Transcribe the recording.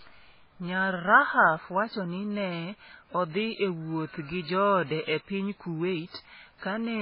Nyar Rahaf wacho ni ne odhi e wuoth ​​gi joode e piny Kuwait kane